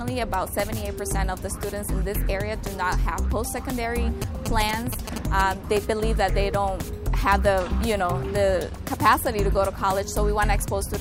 about 78% of the students in this area do not have post-secondary plans. Um, they believe that they don't have the, you know, the capacity to go to college, so we want to expose